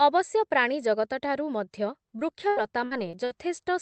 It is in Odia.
ଅବଶ୍ୟ ପ୍ରାଣୀ ଜଗତଠାରୁ ମଧ୍ୟ ବୃକ୍ଷଲତାମାନେ ଯଥେଷ୍ଟ